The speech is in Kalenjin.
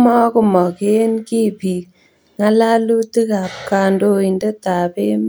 mamogen kiy piik ng'alalutik ap kandoindet ap emet.